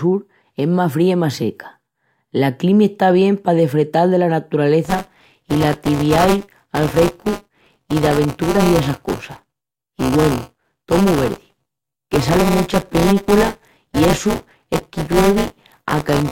sul es más fría i más seca. La climi está bien pa desfrutal dela naturaleza i las ativiais al frescu i d'aventura i essas cosas. I güenu, tó mu verdi, que sal en muchas penículas i essu es que lluevi a